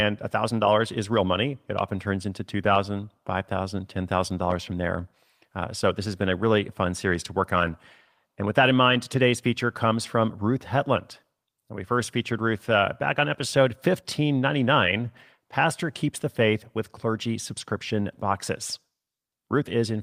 And $1,000 is real money. It often turns into $2,000, $5,000, $10,000 from there. Uh, so this has been a really fun series to work on. And with that in mind, today's feature comes from Ruth Hetland. And we first featured Ruth uh, back on episode 1599 Pastor Keeps the Faith with Clergy Subscription Boxes. Ruth is, in